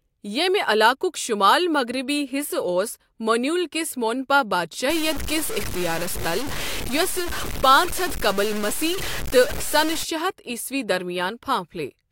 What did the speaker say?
ییٛمہِ عَلاقُق شُمال مَغرِبی حِصہٕ اوس مونیول کِس مونپا بادشٲہِیت كِس اِختِیارَس تل، یوسہٕ پانٛژ ہتھ قبل مسیح تہِ سَنہٕ شےٚ ہتھ عیٖسوی درمِیان پھانٛپھلیہ ۔